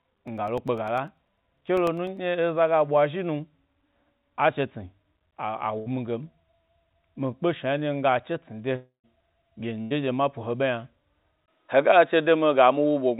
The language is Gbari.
miga lo kpe gala kelo num eza ga ɓwa zhi nu, a che tsni, a, a, wumi gom mi kpe shna nɗye ɗye ma po he ɓe yna hega la che demi ga mi wu ɓo gbmari